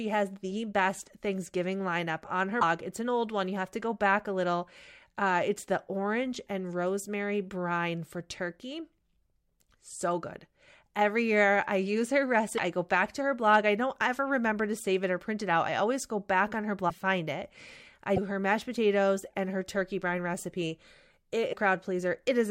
has the best Thanksgiving lineup on her blog. It's an old one, you have to go back a little. Uh, it's the orange and rosemary brine for turkey. So good. Every year I use her recipe. I go back to her blog. I don't ever remember to save it or print it out. I always go back on her blog find it. I do her mashed potatoes and her turkey brine recipe. It crowd pleaser. It is